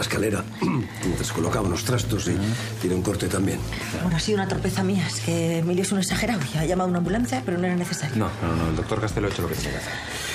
escalera mientras colocaba unos trastos y tiene un corte también. Bueno, ha sido una torpeza mía. Es que Emilio es un exagerado y ha llamado a una ambulancia, pero no era necesario. No, no, no. El doctor Castelo ha hecho lo que tenía que hacer.